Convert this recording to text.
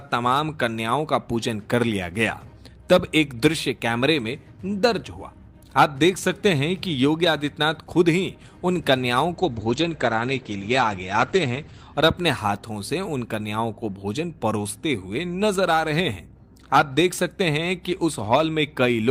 तमाम कन्याओं का पूजन कर लिया गया तब एक दृश्य कैमरे में दर्ज हुआ आप देख सकते हैं कि योगी आदित्यनाथ खुद ही उन कन्याओं को भोजन कराने के लिए आगे आते हैं और अपने हाथों से उन कन्याओं को भोजन परोसते हुए नजर आ रहे हैं आप देख सकते हैं कि उस हॉल में कई